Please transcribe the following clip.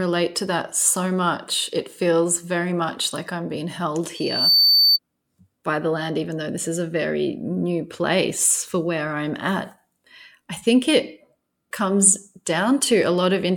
relate to that so much it feels very much like i'm being held here by the land even though this is a very new place for where i'm at i think it comes down to a lot of